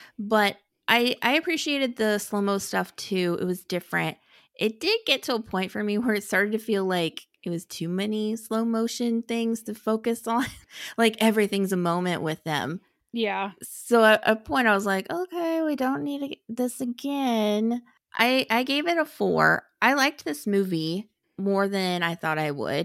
But I I appreciated the slow mo stuff too. It was different. It did get to a point for me where it started to feel like it was too many slow motion things to focus on. like everything's a moment with them. Yeah. So at a point I was like, okay, we don't need this again. I I gave it a 4. I liked this movie more than I thought I would.